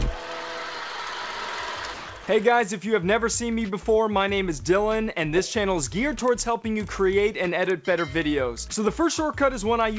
Hey guys, if you have never seen me before, my name is Dylan, and this channel is geared towards helping you create and edit better videos. So the first shortcut is one I